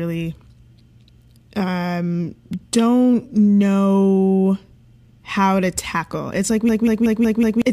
really um, don't know how to tackle. It's like we it's